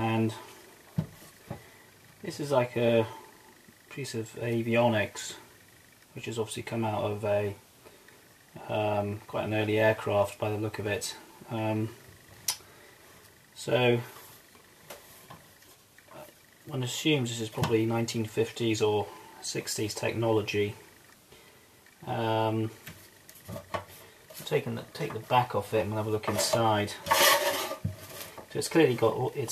and this is like a piece of avionics which has obviously come out of a um, quite an early aircraft by the look of it. Um, so one assumes this is probably 1950s or 60s technology. Um, taking the, take the back off it and we'll have a look inside. So it's clearly got it's